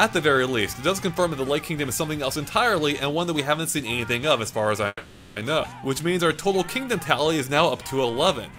At the very least, it does confirm that the Lake Kingdom is something else entirely and one that we haven't seen anything of as far as I know, which means our total kingdom tally is now up to 11,